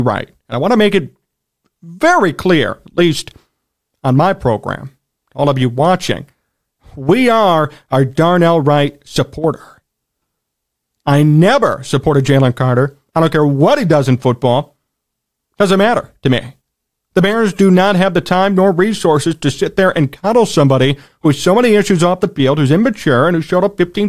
Wright. And I want to make it very clear, at least on my program, all of you watching, we are our Darnell Wright supporter. I never supported Jalen Carter. I don't care what he does in football. Doesn't matter to me. The Bears do not have the time nor resources to sit there and coddle somebody who has so many issues off the field, who's immature, and who showed up 15